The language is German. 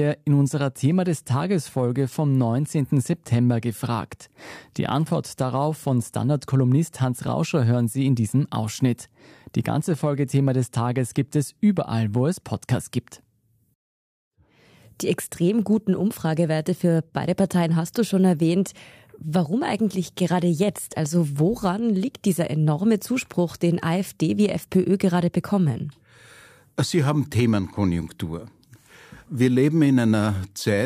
wir in unserer Thema des Tages Folge vom 19. September gefragt. Die Antwort darauf von Standard-Kolumnist Hans Rauscher hören Sie in diesem Ausschnitt. Die ganze Folge Thema des Tages gibt es überall, wo es Podcasts gibt. Die extrem guten Umfragewerte für beide Parteien hast du schon erwähnt. Warum eigentlich gerade jetzt? Also woran liegt dieser enorme Zuspruch, den AfD wie FPÖ gerade bekommen? Sie haben Themenkonjunktur. Wir leben in einer Zeit